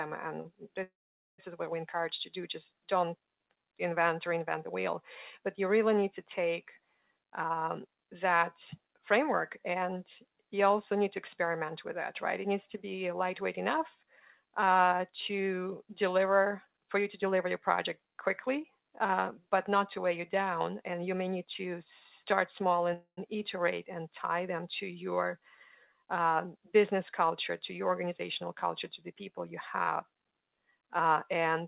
them. And this is what we encourage to do. Just don't invent or reinvent the wheel. But you really need to take um, that framework and you also need to experiment with that, right? It needs to be lightweight enough uh, to deliver, for you to deliver your project quickly uh, but not to weigh you down. And you may need to start small and iterate and tie them to your uh, business culture, to your organizational culture, to the people you have, uh, and